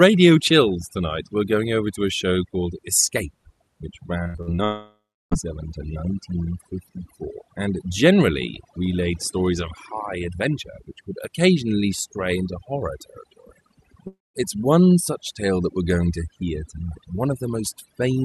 Radio Chills tonight, we're going over to a show called Escape, which ran from 1947 to 1954 and generally relayed stories of high adventure, which would occasionally stray into horror territory. it's one such tale that we're going to hear tonight, one of the most famous